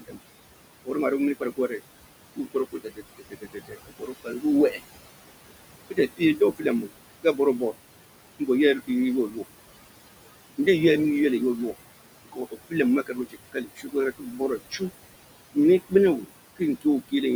oven arbe omite Kpew eawo, omaper ekuro teh ten ten oma sheroh orem ever oiler Aperreth, okperekuro ten ter tar wnwel pie nde ofelemu kie borro boro mbuo yeh exie yuoh yuon, nde yich enigendi eyomh ynoru ofere mom ane bil me còn chu, yemin gbenewen the Krearch